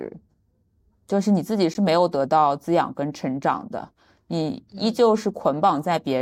就是你自己是没有得到滋养跟成长的，你依旧是捆绑在别